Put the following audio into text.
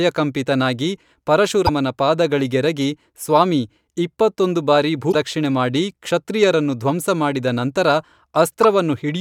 ಭಯಕಂಪಿತನಾಗಿ ಪರಶುರಾಮನ ಪಾದಗಳಿಗೆರಗಿ ಸ್ವಾಮೀ ಇಪ್ಪತ್ತೊಂದು ಬಾರಿ ಭೂಪ್ರದಕ್ಷಿಣೆ ಮಾಡಿ ಕ್ಷತ್ರಿಯರನ್ನು ಧ್ವಂಸ ಮಾಡಿದ ನಂತರ ಅಸ್ತ್ರವನ್ನು